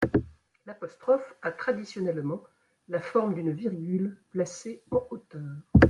L’apostrophe a traditionnellement la forme d’une virgule placée en hauteur.